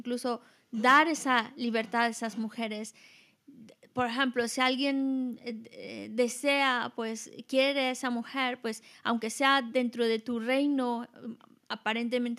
incluso dar esa libertad a esas mujeres, por ejemplo, si alguien eh, eh, desea, pues quiere esa mujer, pues aunque sea dentro de tu reino, mm, aparentemente